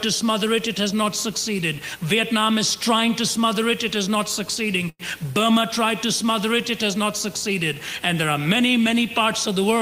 to smother it, it has not succeeded. Vietnam is trying to smother it, it is not succeeding. Burma tried to smother it, it has not succeeded. And there are many, many parts of the